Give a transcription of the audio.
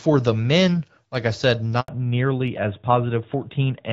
for the men, like I said, not nearly as positive. 14 and